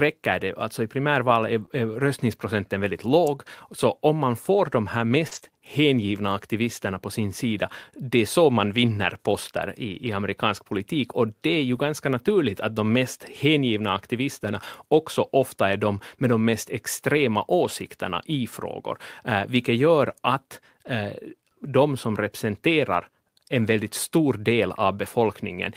räcker det. Alltså i primärval är röstningsprocenten väldigt låg. Så om man får de här mest hängivna aktivisterna på sin sida. Det är så man vinner poster i, i amerikansk politik och det är ju ganska naturligt att de mest hängivna aktivisterna också ofta är de med de mest extrema åsikterna i frågor, eh, vilket gör att eh, de som representerar en väldigt stor del av befolkningen